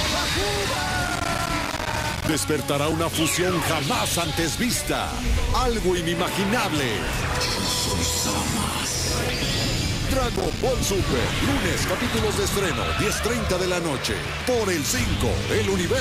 Despertará una fusión jamás antes vista. Algo inimaginable. Yo soy Samas. Dragon Ball Super, lunes capítulos de estreno, 10.30 de la noche, por el 5, el universo